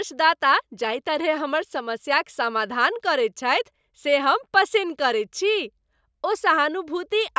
परामर्शदाता जाहि तरहे हमर समस्याक समाधान करैत छथि से हम पसिन्न करैत छी। ओ सहानुभूति